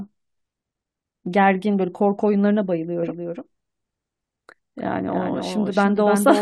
Gergin böyle korku oyunlarına bayılıyorum. Yani o şimdi bende olsa